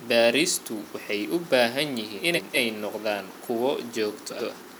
waxay u baahan yihiin inay noqdaan kuwo joogto ah.